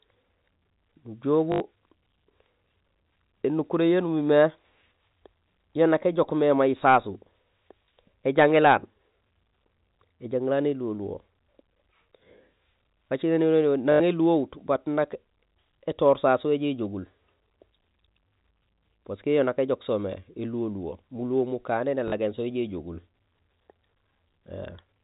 nujool bu énukuréén ya numimé yaan nak éjook mé may sasu; éjangilaan, éjangilaan éluwo luwo. Wa cilmé nirok éluwo luwo, nang éluwohut bat nak étohoor sasu éjoow éjogul. Parce que yo nak éjook so mé. Ēluwo luwo, muluwo mukané nélagéén so jéjogul éém.